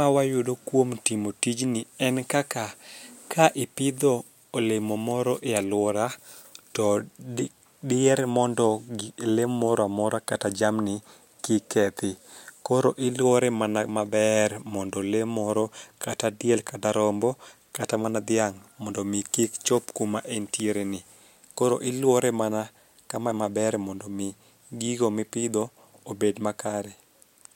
ma wayudo kuom timo tijni en kaka ka ipidho olemo moro e aluora to di diher mondo gi lee moro amora kata jamni kik kethi .Koro iluore mana maber mono lee moro kata diel kata rombo kata mana dhiang' mondo mi kik chop kuma entiere ni. Koro iluore mana kama maber mondo mi gigo mipidho obed makare.